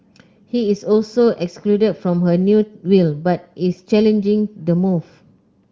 he is also excluded from her new will but is challenging the move